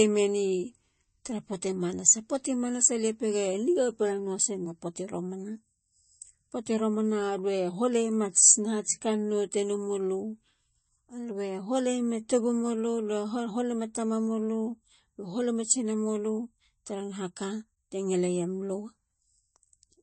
meni tara poati manasa, poati manasa lie pege, niga balanua has nena poati romana, poati romana lue holeyema ats nahats kannou te nomulu, alue holeyemetubumulu, lue holeyeme tamamulu, lue holeyeme tsinamulu tara nahaka te ngileyemlu